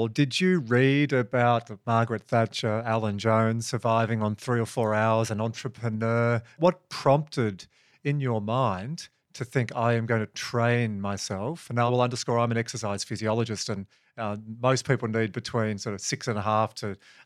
did you read about Margaret Thatcher, Alan Jones surviving on three or four hours, an entrepreneur? What prompted in your mind to think I am going to train myself. And I will underscore I'm an exercise physiologist, and uh, most people need between sort of six and a half to